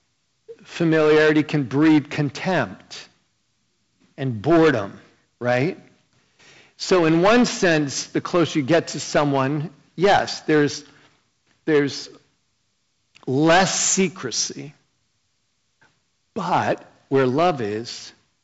familiarity can breed contempt and boredom, right? So, in one sense, the closer you get to someone, yes, there's, there's less secrecy. But where love is,